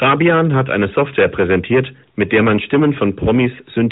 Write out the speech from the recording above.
Fabian hat eine Software präsentiert, mit der man Stimmen von Promis